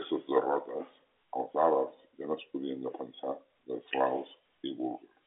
d'aquestes derrotes, els àvars ja no es podien defensar d'eslaus i búlgars.